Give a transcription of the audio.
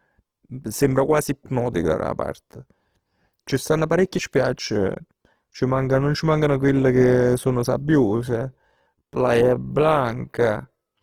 Sembra quasi ipnotica 'a parte. C' stanno parecchie spiagge. C' mancano, nun c' mancano quelle che sono sabbiose. Playa Blanca,